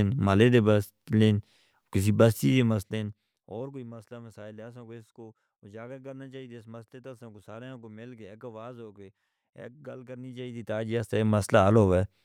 مالے دے بس مطلین، کسی بس چیز دی مسئلے، اَور کوئی مسئلہ مسائل ہے، اُس کو جاگر کرنا چاہی دی۔ دس مسئلے: دس ساں کو، سارے ہاں کو مل کے ایک آواز ہوکے ایک گل کرنی چاہی دی، تاکہ اُس تے مسئلہ حل ہووے۔